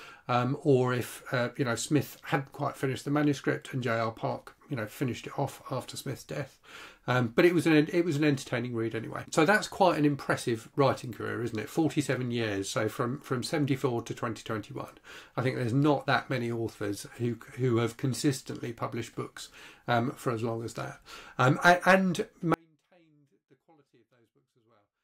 um, or if uh, you know Smith hadn't quite finished the manuscript and J.R. Park you know finished it off after Smith's death. Um, but it was an it was an entertaining read anyway. So that's quite an impressive writing career, isn't it? Forty seven years. So from from seventy four to twenty twenty one. I think there's not that many authors who who have consistently published books um, for as long as that, um, and